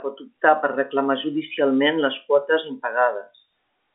pot optar per reclamar judicialment les quotes impagades.